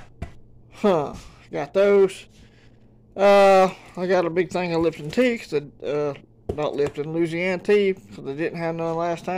huh, got those. Uh, I got a big thing of Lipton tea, cause I, uh, not Lipton, Luzianne tea, cause I didn't have none last